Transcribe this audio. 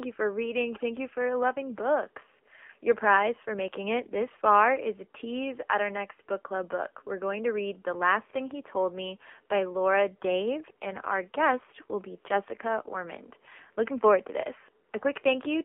you for reading. Thank you for loving books. Your prize for making it this far is a tease at our next book club book. We're going to read The Last Thing He Told Me by Laura Dave, and our guest will be Jessica Ormond. Looking forward to this. A quick thank you